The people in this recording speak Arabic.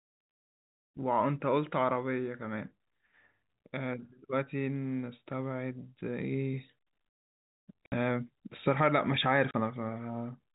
وانت قلت عربية كمان آه، دلوقتي نستبعد ايه آه الصراحة لا مش عارف انا ف...